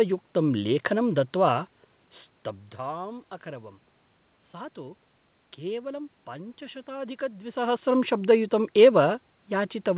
शब्दयुक्तं लेखनं दत्त्वा स्तब्धाम् अकरवं, सा तु केवलं पञ्चशताधिकद्विसहस्रं शब्दयुतं एव याचितवती